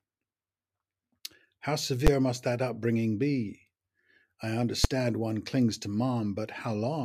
How severe must that upbringing be? I understand one clings to mom, but how long?